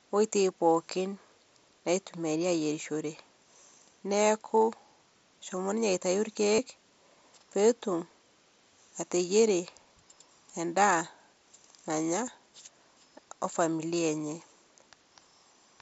oitei pookin naitumiarii ayerisho naaku eshomo ninyee aitayuu lkeek peetum ateyerie endaa nanya ofamilia enyee.